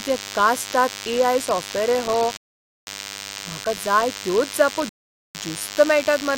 कितें कास्ताद AI. Software रे हो, म्हाका जाय त्योच जापो ज्युस्त मेळटात मरे.